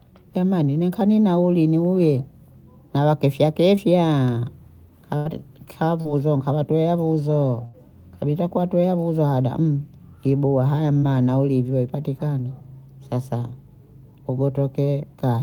jamani nikani nauli niuye nawakefya kefya kawa kavuzo nkawatoyea vuzooo, nkabinda kuwatolea vuzo hada kibuha haya mma nauli hivyo ipatikana sasa mpaka utoke kaya